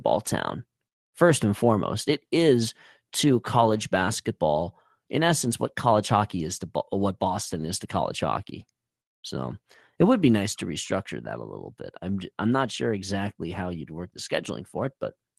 town, first and foremost. It is to college basketball, in essence, what college hockey is to bo- what Boston is to college hockey. So it would be nice to restructure that a little bit. I'm, j- I'm not sure exactly how you'd work the scheduling for it, but